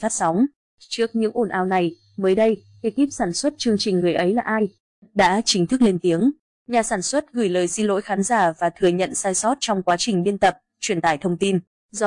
phát sóng. Trước những ồn ào này, mới đây, ekip sản xuất chương trình người ấy là ai? Đã chính thức lên tiếng. Nhà sản xuất gửi lời xin lỗi khán giả và thừa nhận sai sót trong quá trình biên tập, truyền tải thông tin do